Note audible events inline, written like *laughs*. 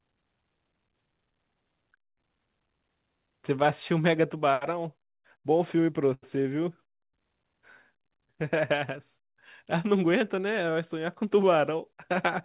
Você vai assistir o Mega Tubarão? Bom filme pra você, viu? *laughs* Ela não aguenta, né? Vai sonhar com tubarão.